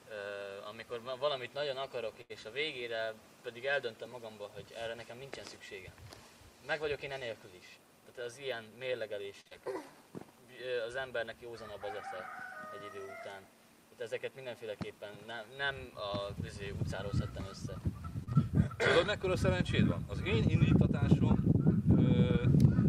Uh, amikor valamit nagyon akarok, és a végére pedig eldöntöm magamban, hogy erre nekem nincsen szükségem. Meg vagyok én enélkül is. Tehát az ilyen mérlegelések, az embernek józanabb az esze egy idő után. Itt ezeket mindenféleképpen nem, nem a vizé utcáról szedtem össze. Tudod, mekkora szerencséd van? Az én indítatásom ö,